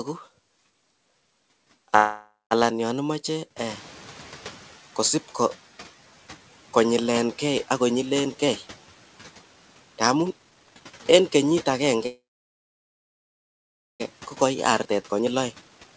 alan yon imoche kosiib konyilenge ak konyileen gee ngamuun en kenyiit agenge koigoi artet konyiil oeng